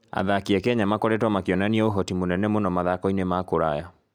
Athaki a Kenya makoretwo makĩonania ũhoti mũnene mũno mathako-inĩ ma kũraya.